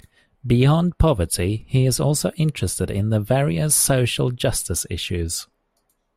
Beyond poverty he is also interested in the various social justice issues.